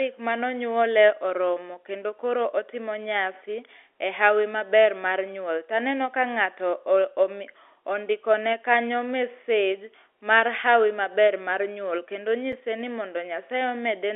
mane onyuole oromo kendo koro otimo nyasi e hawi maber mar nyuol, taneno ka ng'ato ondikone kanyo message mar hawi maber mar nyuol kendo onyise ni mondo Nyasaye omede